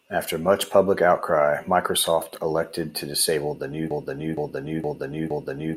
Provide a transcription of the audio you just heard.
After much public outcry, Microsoft elected to disable the new